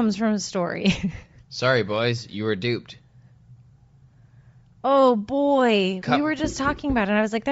comes from a story. Sorry, boys, you were duped. Oh boy, Come. we were just talking about it. And I was like, there